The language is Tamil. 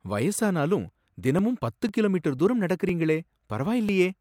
வயசானாலும், தினமும் பத்து கிலோமீட்டர் தூரம் நடக்கறீங்களே, பரவாயில்லையே.